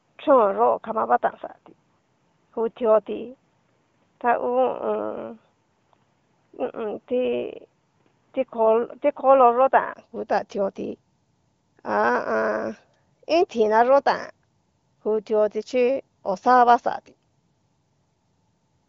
chón yo'o o kama va tan xatí, ku tioti ta ngu ho o on. u ummm tí tiko tikolo yo'o tán, kután tioti, ha a an. iin tina yó tán ku tioti chí oxava xatí.